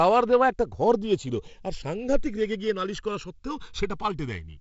Shower দেওয়া একটা ঘর দিয়েছিল আর সাংঘাতিক রেগে গিয়ে নালিশ করা সত্ত্বেও সেটা পাল্টে দেয়নি।